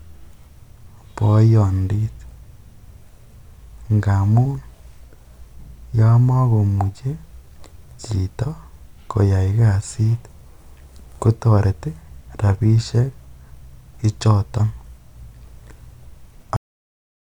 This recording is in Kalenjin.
boyondit ngamun yoon mokomuche chito koyai kasit kotoreti rabishe choton